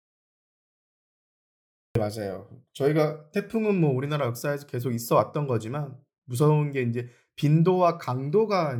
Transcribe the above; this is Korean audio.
맞아요. 저희가 태풍은 뭐 우리나라 역사에서 계속 있어 왔던 거지만 무서운 게 이제 빈도와 강도가